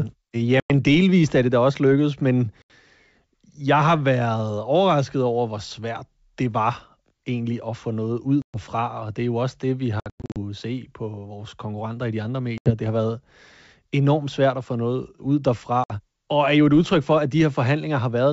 Jamen, delvist er det da også lykkedes, men jeg har været overrasket over, hvor svært det var egentlig at få noget ud derfra, og det er jo også det, vi har kunne se på vores konkurrenter i de andre medier. Det har været enormt svært at få noget ud derfra. Og er jo et udtryk for, at de her forhandlinger har været